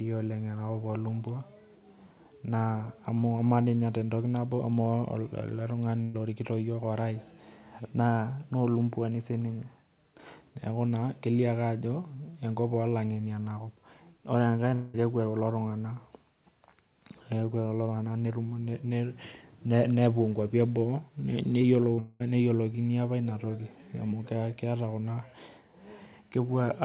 oleng enakop oo lumbua. Aa amu amaa dii ninye te ntoki nabo amaa eletungani orikito iyiook aa orais naa olumbwani neeku naa kelio ake ajo enkop oo langeni enakop. Ore enkae kekwet kulo tung'ana kekwet oleng nepuo nkuapi eboo, neyiolouni apa aa kepuo